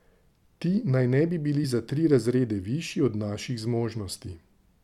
Ti naj ne bi bili za tri razrede višji od naših zmožnosti.